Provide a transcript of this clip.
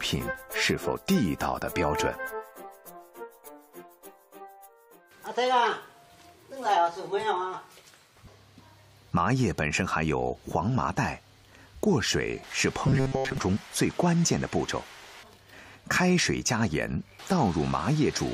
品是否地道的标准。阿爹啊，你来要做乜啊？麻叶本身含有黄麻袋。过水是烹饪过程中最关键的步骤，开水加盐，倒入麻叶煮